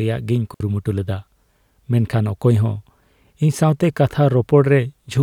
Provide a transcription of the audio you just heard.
ᱨᱮᱭᱟᱜᱤᱧ ᱠᱩᱨᱩᱢᱩᱴᱩ ᱞᱮᱫᱟ, ᱢᱮᱱᱠᱷᱟᱱ ᱚᱠᱚᱭ ᱦᱚᱸ ᱤᱧ ᱥᱟᱣᱛᱮ ᱠᱟᱛᱷᱟ ᱨᱚᱯᱚᱲᱨᱮ ᱡᱷᱩᱠ